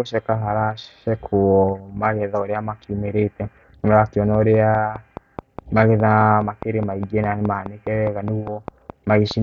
gũcekwo haracekwo magetha ũrĩa makiumĩrĩte nĩ ũrakiona ũrĩa magetha makĩrĩ maingĩ na nĩmanĩke wega nĩguo magĩcinwo